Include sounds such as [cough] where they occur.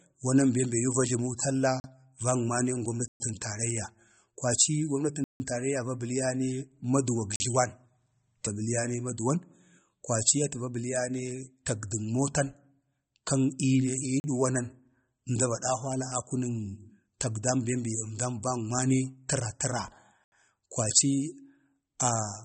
wanan bem be yu ba jləmu talla vagma nen gomnatin taraiyya. kwaci gomnatin taraiyya va bələn, baliyane maduwak jləwan, atu baliya ne maduwan, kwaci atu va bəliyə ne tagdən motan kan ii ne iidən wanatkane, əmda va dahwala ii kunən tagdan bem be əmda vagma ne təra təra. kwaci [hesitation]